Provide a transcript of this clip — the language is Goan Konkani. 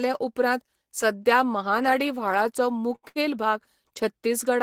उपरांत सद्या महानाडी व्हाळाचो मुखेल भाग छत्तीसगढांत